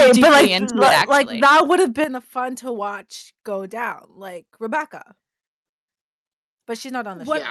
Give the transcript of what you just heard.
But, but like, it, like that would have been fun to watch go down, like Rebekah but she's not on the what show. What